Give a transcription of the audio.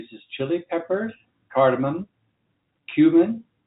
chili peppers, cardamom, cumin,